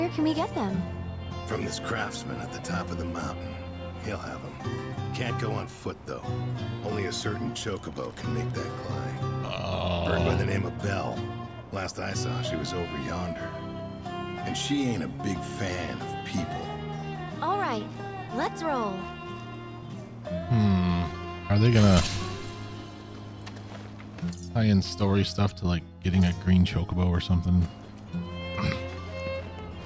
can we get them? From this craftsman at the top of the mountain. He'll have can't go on foot, though. Only a certain chocobo can make that climb. Oh. Bird by the name of Belle. Last I saw, she was over yonder. And she ain't a big fan of people. All right, let's roll. Hmm. Are they gonna tie in story stuff to like getting a green chocobo or something?